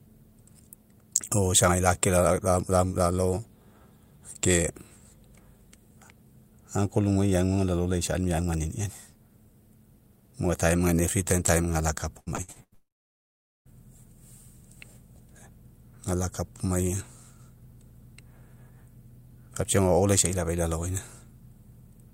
O isagai lake lalao, ke ugugai egu lalao laisa, aunimai aniani. Mo ga lakaomai, gala kapa omai. Papiau agao agao laisai lafai lalaoaina,